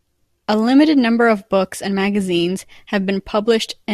A limited number of books and magazines have been published in